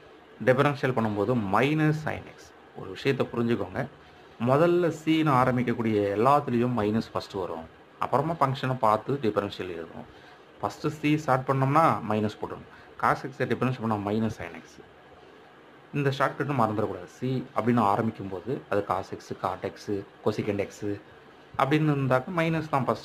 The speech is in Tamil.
டிஃபரன்ஷியல் பண்ணும்போது மைனஸ் சைன் எக்ஸ் ஒரு விஷயத்தை புரிஞ்சுக்கோங்க முதல்ல சீனு ஆரம்பிக்கக்கூடிய எல்லாத்துலேயும் மைனஸ் ஃபஸ்ட்டு வரும் அப்புறமா ஃபங்க்ஷனை பார்த்து டிஃபரன்ஷியல் எழுதணும் ஃபஸ்ட்டு சி ஸ்டார்ட் பண்ணோம்னா மைனஸ் போட்டுருணும் காஸ் எக்ஸை டிஃபரன்ஸ் பண்ணால் மைனஸ் சைன் எக்ஸ் இந்த ஷார்ட்கட்டும் மறந்துடக்கூடாது சி அப்படின்னு ஆரம்பிக்கும் போது அது cos x cot x cosecant x அப்படின்னு இருந்தாக்க மைனஸ் தான் ஃபஸ்ட்டு